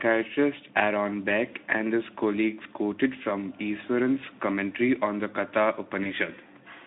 Psychiatrist Aaron Beck and his colleagues quoted from Easwaran's commentary on the Katha Upanishad.